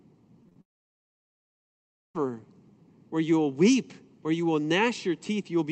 forever, where you will weep, where you will gnash your teeth. You'll be